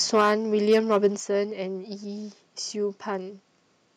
Suan William Robinson and Yee Siew Pun